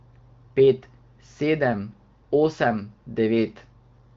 Pet, sedem, osem, devet.